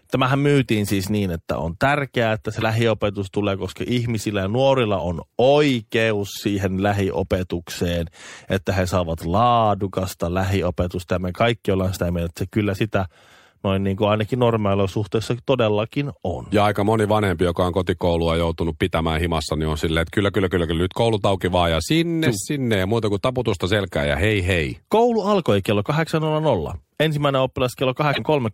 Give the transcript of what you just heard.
Tämähän myytiin siis niin, että on tärkeää, että se lähiopetus tulee, koska ihmisillä ja nuorilla on oikeus siihen lähiopetukseen, että he saavat laadukasta lähiopetusta. Ja me kaikki ollaan sitä mieltä, että se kyllä sitä noin niin kuin ainakin suhteessa todellakin on. Ja aika moni vanhempi, joka on kotikoulua joutunut pitämään himassa, niin on silleen, että kyllä, kyllä, kyllä, kyllä nyt koulut auki vaan ja sinne, Juh. sinne ja muuta kuin taputusta selkää ja hei, hei. Koulu alkoi kello 8.00. Ensimmäinen oppilas kello